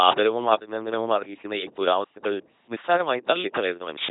ആദരവും അഭിനന്ദനവും അർഹിക്കുന്ന ഈ പുരാവസ്തുക്കൾ നിസ്സാരമായി തള്ളിക്കളയരുത് മനുഷ്യാ.